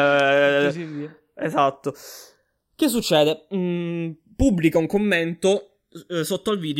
Eh, esatto. Che succede? Mm, pubblica un commento eh, sotto al video